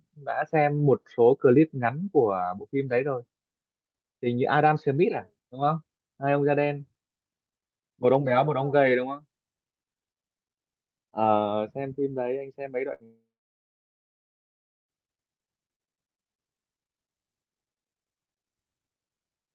cũng đã xem một số clip ngắn của bộ phim đấy rồi. Thì như Adam Smith à, đúng không? Hai ông da đen, một ông béo, một ông gầy đúng không? Ờ, xem phim đấy anh xem mấy đoạn